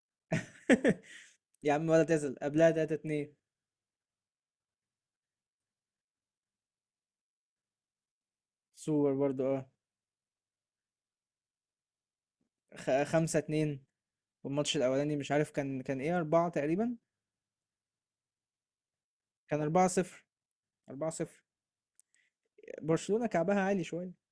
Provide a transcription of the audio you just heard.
يا عم ولا تزل قبلها 3 2 سوبر برضو اه 5 2 والماتش الاولاني مش عارف كان كان ايه 4 تقريبا كان 4 0 4 0 برشلونة كعبها عالي شوية